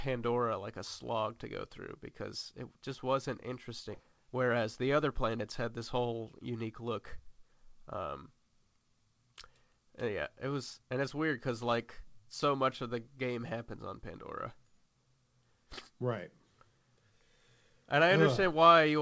Pandora like a slog to go through because it just wasn't interesting Whereas the other planets had this whole unique look. Um, yeah, it was, and it's weird because like so much of the game happens on Pandora. Right. And I understand Ugh. why you